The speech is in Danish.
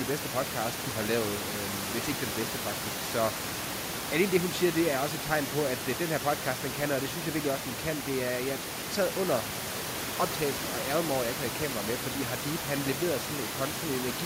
de bedste podcast, du har lavet. Øh, hvis ikke den bedste, faktisk. Så alene det, hun siger, det er også et tegn på, at øh, den her podcast, den kan, og det synes jeg virkelig også, den kan. Det er, jeg taget under øh, optagelsen og ærget mig over, at jeg ikke havde kamera med, fordi Hadib, han leverede sådan et punch, sådan en energi,